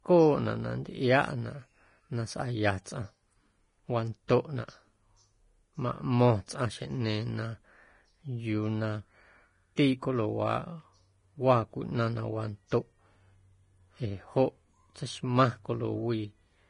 teicooꞌnaꞌ na nntꞌiaꞌnaꞌ na sꞌaaya tsꞌaⁿ wandoꞌnaꞌ maꞌmo̱ⁿ tsꞌaⁿ xjeⁿꞌñeeⁿ na yuu na ndiiꞌ colowaaꞌ waa cwii ꞌnaⁿ na wandoꞌ ee joꞌ tseixmaⁿ colo wii.